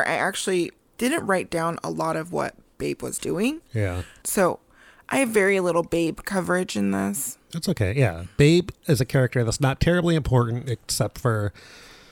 I actually didn't write down a lot of what Babe was doing. Yeah. So I have very little Babe coverage in this. That's okay. Yeah. Babe is a character that's not terribly important except for